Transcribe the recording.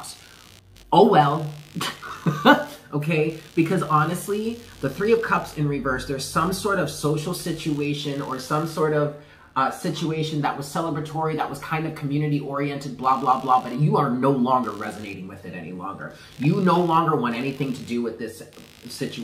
Oh well, okay? Because honestly, the Three of Cups in reverse, there's some sort of social situation or some sort of uh, situation that was celebratory, that was kind of community oriented, blah, blah, blah, but you are no longer resonating with it any longer. You no longer want anything to do with this situation.